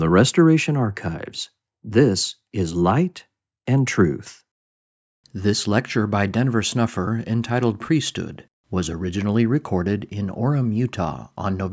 the Restoration Archives, this is Light and Truth. This lecture by Denver Snuffer, entitled Priesthood, was originally recorded in Orem, Utah on